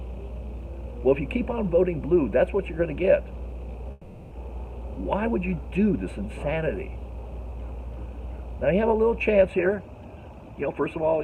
Well, if you keep on voting blue, that's what you're going to get. Why would you do this insanity? Now you have a little chance here. You know, first of all,